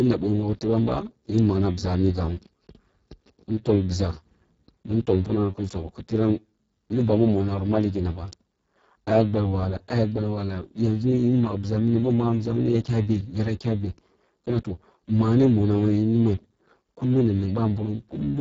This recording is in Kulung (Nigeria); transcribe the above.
mi wog tebamba yin makna bisa ah migga wum kin tol bisa, mum toli mufanang ri kin sobah, ni bami monohri malli kenan far. Aya gbal wala aya gbal wala yamʒu yiri mak bisa mini ah yera kya beh yera kya beh? Kina toh, mane mona wum ni man? Kullum na ning babirim kullum